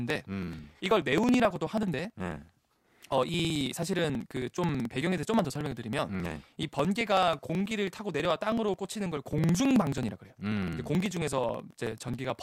음. 이걸 네운이라고도 하는데 네. 어, 이 사실은 그 좀 배경에 대해서 좀만 더 설명해 드리면 음, 네. 이 번개가 공기를 타고 내려와 땅으로 꽂히는 걸 공중방전이라 그래요. 음. 공기 중에서 이제 전기가